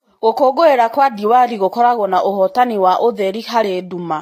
Gũkũngũĩra gwa diwali gũkoragwo kwa ũhotani wa ũtheri harĩ nduma.